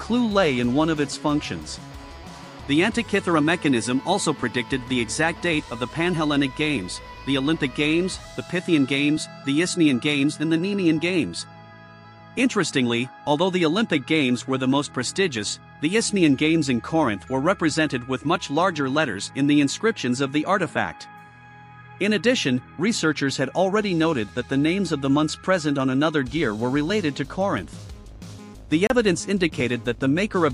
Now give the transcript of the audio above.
clue lay in one of its functions. The Antikythera mechanism also predicted the exact date of the Panhellenic Games, the Olympic Games, the Pythian Games, the Isthmian Games and the Nemean Games. Interestingly, although the Olympic Games were the most prestigious, the Isthmian Games in Corinth were represented with much larger letters in the inscriptions of the artifact. In addition, researchers had already noted that the names of the months present on another gear were related to Corinth. The evidence indicated that the maker of